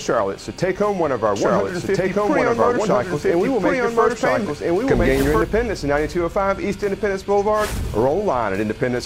Charlotte, so take home one of our 150 pre-owned motorcycles and we will make your first payment. Come gain your independence at 9205 East Independence Boulevard or online at